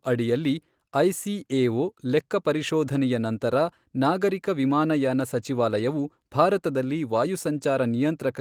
ಅಡಿಯಲ್ಲಿ ಐಸಿಎಒ ಲೆಕ್ಕಪರಿಶೋಧನೆಯ ನಂತರ ನಾಗರಿಕ ವಿಮಾನಯಾನ ಸಚಿವಾಲಯವು ಭಾರತದಲ್ಲಿ ವಾಯು ಸಂಚಾರ ನಿಯಂತ್ರಕಗಳಿಗೆ